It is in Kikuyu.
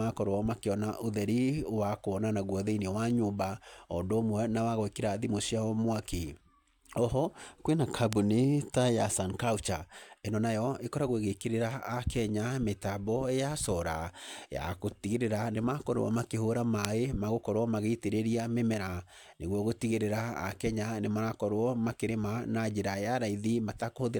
nĩmakorwo makĩona ũtheri wa kũona naguo thĩiniĩ wa nyũmba, oũndũ ũmwe na wagwĩkĩra thimũ cuiao mwaki. Oho, kwĩ na kambuni ta ya Sun culture. Ĩno nayo ĩkoragwo ĩgĩkĩrĩra akenya mĩtambo ya cora ya gũtigĩrĩra nĩmakorwo makĩhũra maaĩ ma gũkorwo magĩitĩrĩria mĩmera, nĩguo gũtigĩrĩra akenya nĩmarakorwo makĩrĩma na njĩra ya raithi matekũhũthĩra